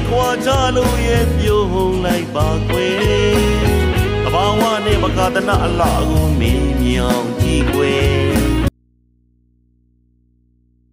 ပါကွယ်တဘာဝနဲ့မကတနာအလားကိုမေးမြောင်ကြည့်ကွယ်